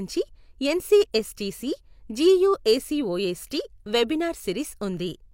నుంచి NCSTC GUACOST webinar series ఉంది.